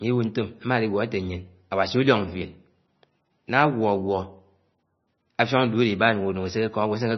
àmá aùgúó ánye ànté nyién. Awasi ulióng fién. Nángá águó-guó àffíóñg duólòibá àséke èkõm agwo nṣeké